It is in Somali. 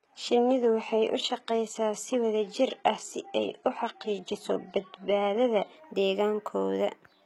Shinnidu waxay u shaqeysaa si wada jir ah si ay u xaqiijiso badbaadada deegaankooda.